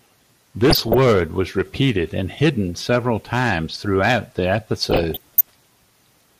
This word was repeated and hidden several times throughout the episode.